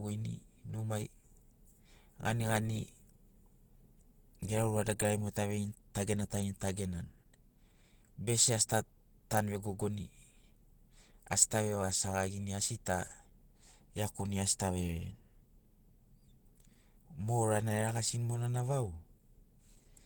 numai ḡaniḡani ḡera ura dagarari mo taveini taḡena tarini taḡenani bese asi ta tanu vegogoni asi ta vevasaḡaḡini asi ta iakuni asi taverereni mo orana eraḡasini vau